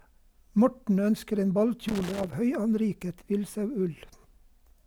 Morten ønsker en ballkjole av høyanriket villsauull.